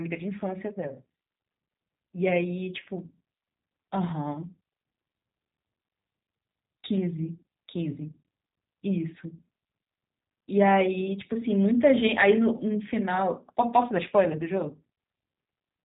amiga de infância dela. E aí, tipo, aham, quinze quinze isso. E aí, tipo assim, muita gente. Aí no, no final. po- Posso dar spoiler do jogo?